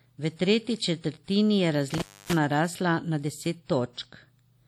V tretji četrtini je razlika narasla na deset točk.